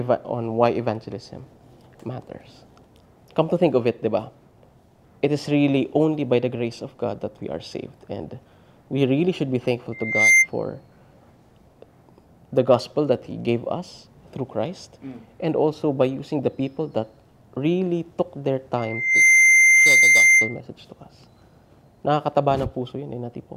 on why evangelism matters. Come to think of it, di ba? It is really only by the grace of God that we are saved. And we really should be thankful to God for the gospel that He gave us through Christ, mm. and also by using the people that really took their time to share the gospel message to us nakakataba ng puso yun eh, na tipong,